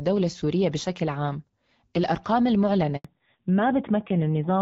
الدولة السورية بشكل عام الأرقام المعلنة ما بتمكن النظام